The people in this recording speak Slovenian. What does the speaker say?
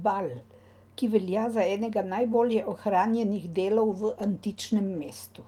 Bal, ki velja za enega najbolje ohranjenih delov v antičnem mestu.